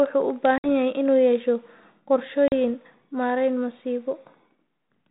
wuxuu u baahan yahay inuu yeesho qorshooyin maarayn musiibo.